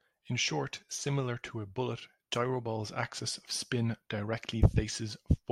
In short, similar to a bullet, gyroball's axis of spin directly faces